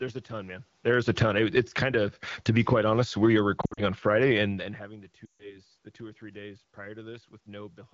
there's a ton, man. There's a ton. It, it's kind of to be quite honest, we are recording on Friday and and having the two days, the two or three days prior to this with no playoff